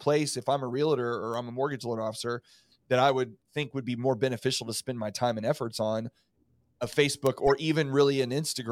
place, if I'm a realtor or I'm a mortgage loan officer, that I would think would be more beneficial to spend my time and efforts on, a Facebook or even really an Instagram